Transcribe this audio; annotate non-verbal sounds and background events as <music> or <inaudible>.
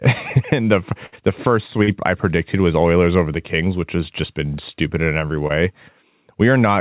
<laughs> and the the first sweep I predicted was Oilers over the Kings, which has just been stupid in every way. We are not